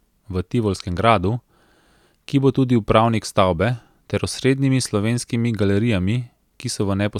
v Tivolskem gradu, ki bo tudi upravnik stavbe, ter osrednjimi slovenskimi galerijami, ki so v